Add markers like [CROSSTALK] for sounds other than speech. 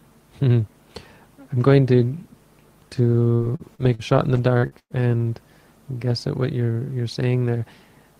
[LAUGHS] I'm going to to make a shot in the dark and guess at what you're you're saying there.